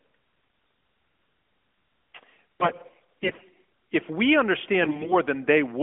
But if, if we understand more than they would